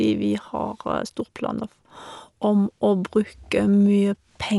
vi har store planer om å bruke mye